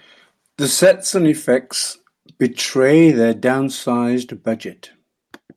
The sets and effects betray their downsized budget.